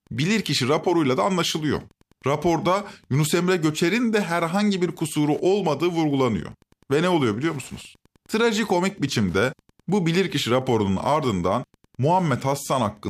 bilirkişi raporuyla da anlaşılıyor. Raporda Yunus Emre Göçer'in de herhangi bir kusuru olmadığı vurgulanıyor. Ve ne oluyor biliyor musunuz? Trajikomik biçimde bu bilirkişi raporunun ardından Muhammed Hassan hakkında